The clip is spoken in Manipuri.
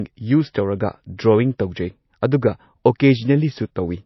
ꯌꯨꯁ ꯇꯧꯔꯒ ꯗ꯭ꯔꯣꯋꯤꯡ ꯇꯧꯖꯩ ꯑꯗꯨꯒ ꯑꯣꯀꯦꯖꯅꯦꯜꯂꯤ ꯁꯨ ꯇꯧꯏ꯫